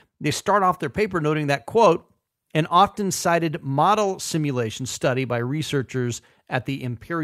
They start off their paper noting that, quote, an often cited model simulation study by researchers at the Imperial